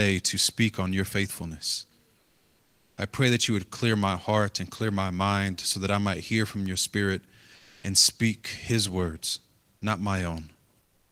to speak on your faithfulness. I pray that you would clear my heart and clear my mind so that I might hear from your Spirit and speak his words, not my own.